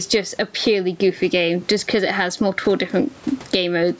just a purely goofy game just because it has multiple different game modes.